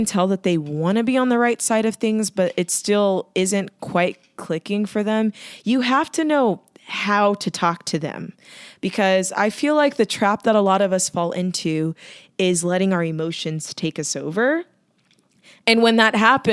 tell that they want to be on the right side of things, but it still isn't quite clicking for them. You have to know how to talk to them because I feel like the trap that a lot of us fall into is letting our emotions take us over. And when that happens,